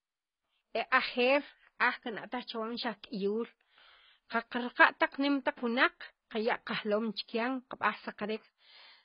e ajeer aj kana'taj chuwan xajk'iyuul qaqaraq' nem taq wunaq qaya' qajloom chikyan